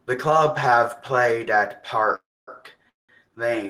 The club have played at Park Lane